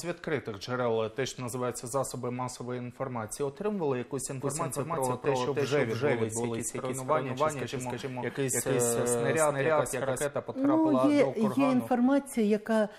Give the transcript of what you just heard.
з відкритих джерел, те, що називається засоби масової інформації, отримували якусь інформацію про те, що вже відбулися якісь руйнування, чи, скажімо, якийсь снаряд, якась ракета потрапила ну, є, до є інформація, яка